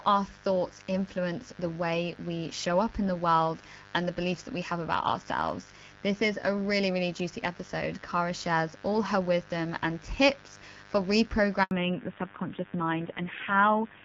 our thoughts influence the way we show up in the world and the beliefs that we have about ourselves. This is a really, really juicy episode. Cara shares all her wisdom and tips for reprogramming the subconscious mind and how